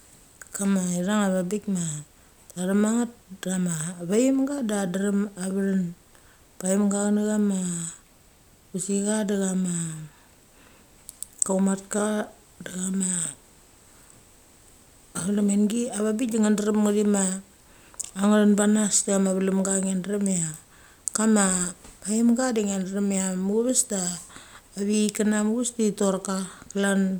Kama ithang a vang bik ma ngia thek ma nget, de chama vaemga da cha drem a vethin. Vaemga chenechama pusicha de chama kaumatka de chama chlemengi avang bik de ngcha drem ngchima a ngthin bethanas da chama vlemga ngia drem cha, kama vaemga da ngia drem cha muchaves da avicheik kna muchaves da i tirka, klan